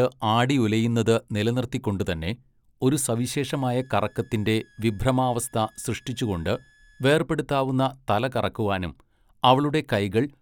ആടിയുലയുന്നത് നിലനിർത്തിക്കൊണ്ടുതന്നെ, ഒരു സവിശേഷമായ കറക്കത്തിൻ്റെ വിഭ്രമാവസ്ഥ സൃഷ്ടിച്ചുകൊണ്ട്, വേർപെടുത്താവുന്ന തല കറക്കുവാനും, അവളുടെ കൈകൾ